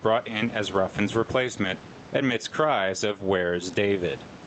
brought in as Ruffin's replacement, amidst cries of Where's David?